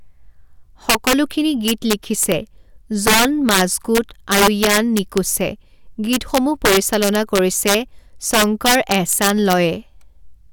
সকলোখিনি গীত লিখিছে জন মাজকুট আৰু ইয়ান নিকুছে গীতসমূহ পৰিচালনা কৰিছে শঙ্কৰ এহছান লয়ে।